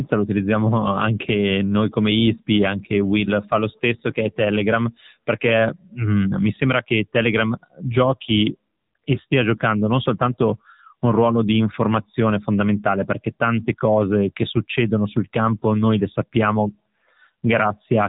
lo utilizziamo anche noi come ISPI, anche Will fa lo stesso, che è Telegram, perché mh, mm, mi sembra che Telegram giochi e stia giocando non soltanto un ruolo di informazione fondamentale, perché tante cose che succedono sul campo noi le sappiamo grazie a